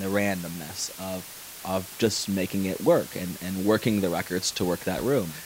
the randomness of of just making it work and and working the records to work that room.